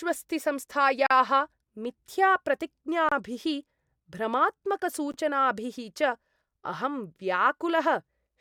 आश्वस्तिसंस्थायाः मिथ्याप्रतिज्ञाभिः भ्रमात्मकसूचनाभिः च अहं व्याकुलः